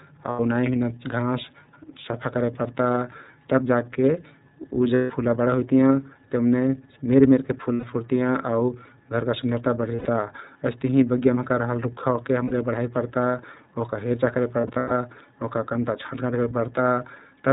आउ नाई हुइना घाँस सफा करे पर्ता । तब जाके उ फुला बडा हुइतियाँ त ओमने मेरमेरिक फुला फुल्तियाँ आउ घरका सुन्दरता बढैता । अइस्तहिं बगिया महका रहल रुख्खा ओहके हम्रे बढाइ पर्ता, ओहका हेरचाह करे पर्ता, ओहका कन्ता छाँटकाँट करे पर्ता तब